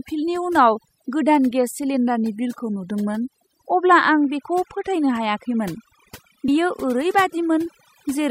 रिफिलनि उनाव गोदान गेस सिलिन्डारनि बिलखौ नुदोंमोन अब्ला आं बेखौ फोथायनो हायाखैमोन। बेयो ओरैबादिमोन जेरै